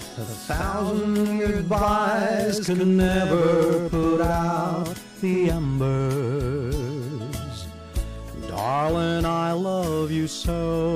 A thousand goodbyes could never put out the embers. Darling, I love you